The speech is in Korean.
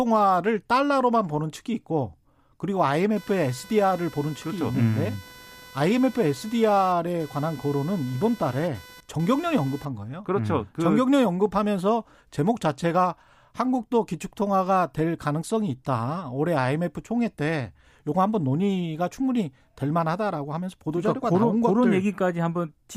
기축통화를 달러로만 보는 측이 있고 그리고 IMF의 SDR을 보는 측이 그렇죠. 있는데 음. IMF SDR에 관한 거론은 이번 달에 정경련이 언급한 거예요. 그렇죠. 음. 그 정경련이 언급하면서 제목 자체가 한국도 기축통화가 될 가능성이 있다. 올해 IMF 총회 때 요거 한번 논의가 충분히 될 만하다라고 하면서 보도자료가 그러니까 그런, 나온 것들. 그런 얘기까지 한번